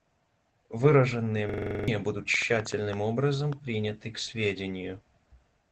Выраженные будут тщательным образом приняты к сведению.